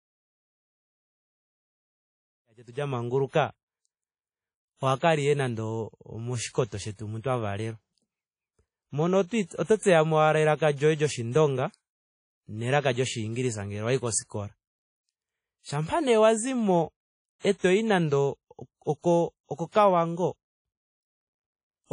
nda dhini oku tumbula ngaashi nee mo namibia lyetu lya manguluka. owa kala ihe nando omoshikoto shetu mu twa valelwa. mono oto itsu oto tseya mo owala elaka lyoye lyoshindonga neleka lyoshiingilisa ngele wayi koskola. Shampa nee wa zimo etoyi nando o- oko oko- kavango.